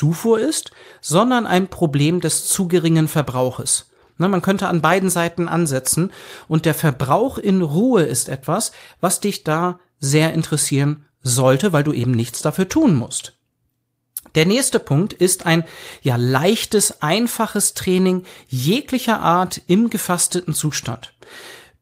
Zufuhr ist, sondern ein Problem des zu geringen Verbrauches. Ne, man könnte an beiden Seiten ansetzen. Und der Verbrauch in Ruhe ist etwas, was dich da sehr interessieren sollte, weil du eben nichts dafür tun musst. Der nächste Punkt ist ein ja leichtes, einfaches Training jeglicher Art im gefasteten Zustand.